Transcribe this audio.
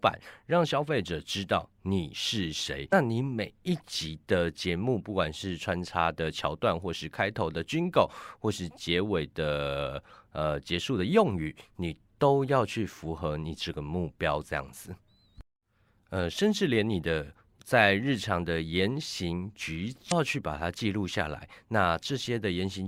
板，让消费者知道你是谁。那你每一集的节目，不管是穿插的桥段，或是开头的军狗，或是结尾的呃结束的用语，你都要去符合你这个目标，这样子。呃，甚至连你的。在日常的言行举止，要去把它记录下来。那这些的言行